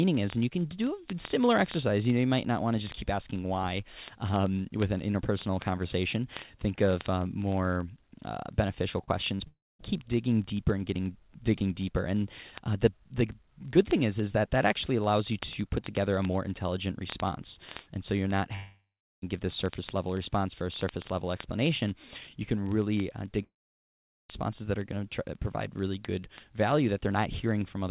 meaning is and you can do a similar exercise you know you might not want to just keep asking why um, with an interpersonal conversation think of um, more uh, beneficial questions but to keep digging deeper and getting digging deeper and uh, the the good thing is is that that actually allows you to put together a more intelligent response and so you're not and give this surface level response for a surface level explanation you can really uh, dig responses that are going to uh, provide really good value that they're not hearing from other people